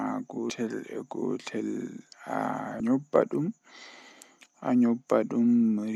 njogordi